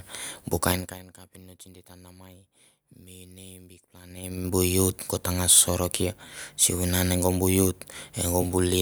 bu kain kain kapinots